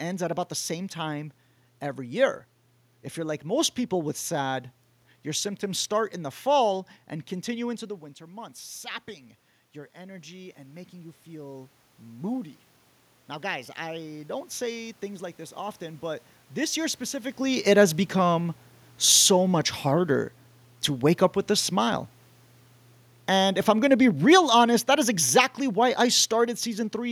ends at about the same time every year. If you're like most people with SAD, your symptoms start in the fall and continue into the winter months, sapping your energy and making you feel moody. Now, guys, I don't say things like this often, but this year specifically, it has become so much harder to wake up with a smile. And if I'm going to be real honest, that is exactly why I started season three